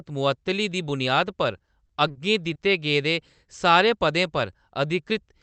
मुअत्तली दी बुनियाद पर अग्गें दित्ते गेदे सारे पदें पर अधिकृत